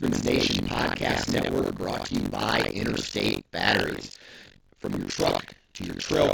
Nation Podcast Network brought to you by Interstate Batteries. From your truck to your trail